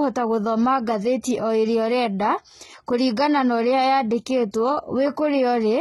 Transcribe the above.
ũkũhota gũthoma gathĩti o ĩrĩa ũrenda kũringana na ũrĩa yandĩkĩtwo wĩ kũrĩa ũrĩ